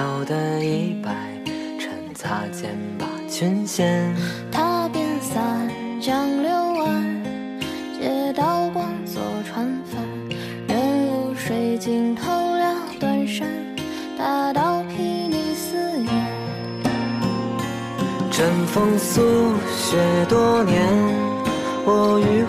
飘的衣摆，趁擦肩把裙掀。踏遍三江六岸，借刀光做船帆，任露水浸透了短衫，大刀劈你四眼，枕风宿雪多年。我与